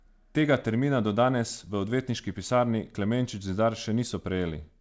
Tega termina do danes v odvetniški pisarni Klemenčič Zidar še niso prejeli.